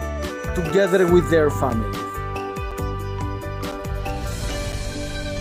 together with their families.